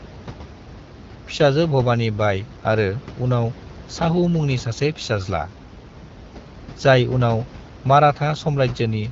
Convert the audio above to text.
फिसाजो भवानी बाई आरो उनाव शाहू मुंनि सासे फिसाज्ला, जाय उनाव माराठा साम्रायजोनि